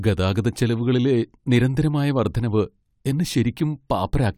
ഗതാഗതച്ചെലവുകളിലെ നിരന്തരമായ വർദ്ധനവ് എന്നെ ശരിക്കും പാപ്പരാക്കി.